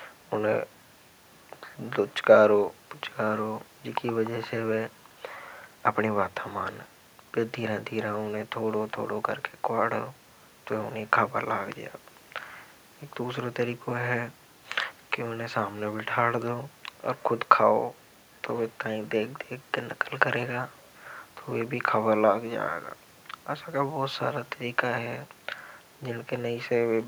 उन्हें दुज़कारों पुछकारों जिकी वजह से वे अपनी वात्तमान है तो दीरा-दीरा। तो उन्हें थोड़ों-थोड़ों करके क्वाड़ों तो उन्हें खबा लाग जाएगा एक दूसरे तरीकों है कि उन्हें सामने भी ठाड़ दो और खुद खाओ तो। तरीके देख-देख करेगा तो वह भी खबा लाग जाएगा अच्छा का बहुत सारा तरीका है जिनके नहीं से वे